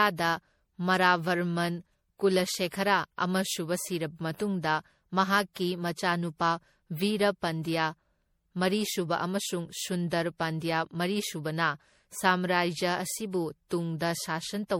ꯇꯔꯥꯗ ꯃꯔꯥꯚꯔꯃꯟ ꯀꯨꯂꯁꯦꯈꯔꯥ ꯑꯃꯁꯨꯕ ꯁꯤꯔꯕ ꯃꯇꯨꯡꯗ ꯃꯍꯥꯛꯀꯤ ꯃꯆꯥꯅꯨꯄꯥ ꯚꯤꯔꯥ ꯄꯥꯟꯗ꯭ꯌꯥ ꯃꯔꯤꯁꯨꯕ ꯑꯃꯁꯨꯡ ꯁꯨꯟꯗꯔ ꯄꯥꯟꯗ꯭ꯌꯥ ꯃꯔꯤꯁꯨꯕꯅ ꯁꯥꯝꯔꯥꯖ꯭ꯌ ꯑꯁꯤꯕꯨ ꯇꯨꯡꯗ ꯁꯥꯁꯟ